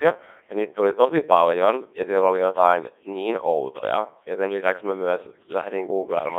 ja niitä tuli tosi paljon, ja siellä oli jotain niin outoja. Ja sen lisäksi mä myös lähdin googlailemaan